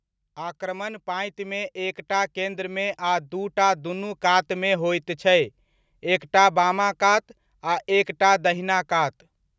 आक्रमण पाँतिमे एकटा केन्द्रमे आ दूटा दुनू कातमे होइत छै एकटा बामा कात आ एकटा दहिना कात।